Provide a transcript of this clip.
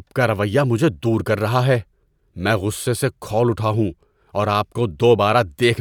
کا رویہ مجھے دور کر رہا ہے۔ میں غصے سے کھول اٹھا ہوں اور آپ کو دوبارہ دیکھنا